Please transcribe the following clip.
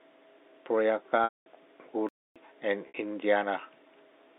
Priyanka Gauri and Indira